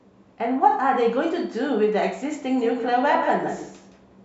and what are they going to do with their existing nuclear weapons